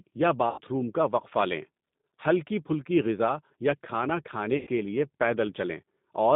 یا bathroom کا وقفہ لیں، ہلکی پھلکی غذا یا کھانا کھانے کے لیے پیدل چلیں، اور